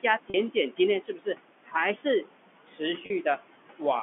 加减减，今天是不是还是持续的往